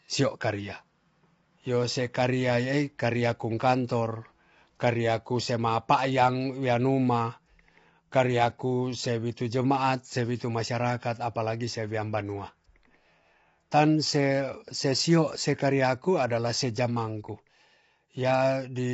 sio karia yo se karia yaai karia kung kantor karia kusema payang wea numa karia ku se witu jemaat se witu masyarakat apalagi se wiam banua tan se se sio se karia ku adalah se jamang ku ya di